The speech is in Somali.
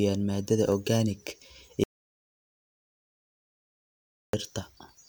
maadada organic, dhirta.